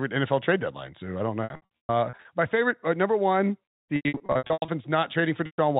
NFL trade deadline, so I don't know. Uh, my favorite uh, number one, the uh, Dolphins not trading for Deshaun